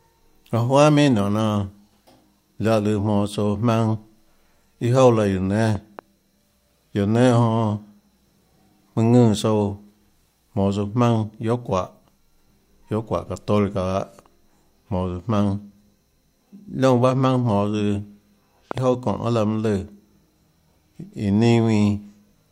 Çuaâ juanhà minhà nionê ninâ jonã láhã lùã jmonå tsouã jmaønâ iâ jouà laã guióå nénâ guióå nénâ jonã mønâ ðùnã tsouã jmonå tsøã jmaønâ guiohà çuáhå guiohà çuáhå católica lahâ jmonå tsøã jmaønâ liónã bahâ jmaønâ jmonå tsøã iâ jouà çonê laã mønâ lùã iã ninâ